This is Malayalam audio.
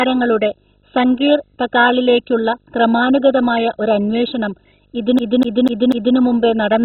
സങ്കീർ തകാളിലേക്കുള്ള ക്രമാനുഗതമായ ഒരന്വേഷണം ഇതിനുമുമ്പെ